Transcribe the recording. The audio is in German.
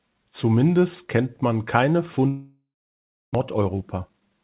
Zumindest kennt man keine Funde Nordeuropa.